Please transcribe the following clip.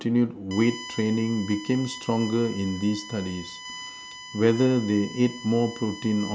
continued weight training became stronger in these Studies whether they ate more protein or